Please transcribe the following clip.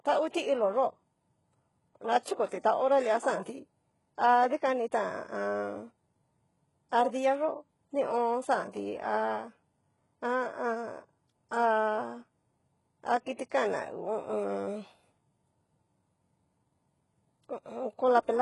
ta ngu ti'ilo yo'o, na chikoti ta hora lia xanti a dikan tán, ardilla yo'o nion xanti ha ha a an. a kitikanna ngu ho o on. ho o on. cola